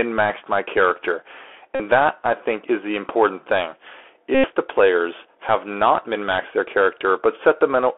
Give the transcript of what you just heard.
maxed my character. And that, I think, is the important thing. If the players have not min maxed their character, but set them, in a,